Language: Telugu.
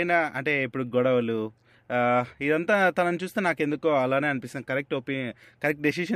పైన అంటే ఇప్పుడు గొడవలు ఇదంతా తనని చూస్తే నాకు ఎందుకో అలానే అనిపిస్తుంది కరెక్ట్ ఒపీనియన్ కరెక్ట్ డెసిషన్